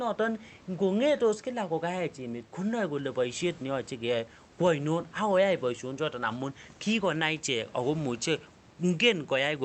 notok ngongetos kila ko kaech emet konoe kole boishet neyoche keyoe ko ainon akoyai boishonichoto amun kikonai ichek akomuche ingen koyai